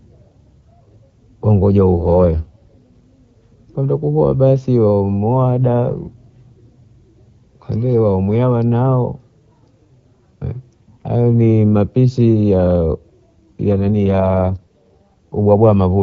wangoja uoe kwenda kuoa basi mwada wamwela wanao hayo ni mapishi ya wania ubwabwa wa maguta